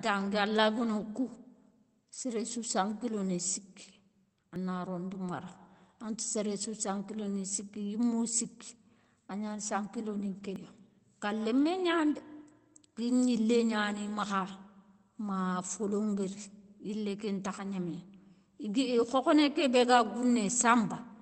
dangui, ala gano kou séréssou sankiloni sikki ana, rondi mara, aŋatou séré sou sankiloni sikki yimou siki agnana sankiloni kébiya, ka lémé gnana dé. Kén gnilé gnani makha, ma folo ngari yilé ké ntakha gnéméné, gui éé khokhoné ké bé ga gouné samba